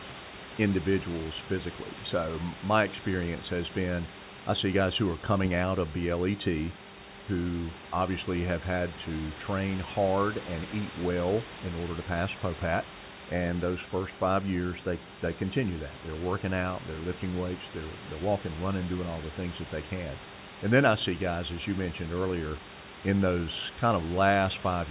individuals physically. So my experience has been I see guys who are coming out of BLET who obviously have had to train hard and eat well in order to pass POPAT. And those first five years, they, they continue that. They're working out, they're lifting weights, they're, they're walking, running, doing all the things that they can. And then I see guys, as you mentioned earlier, in those kind of last five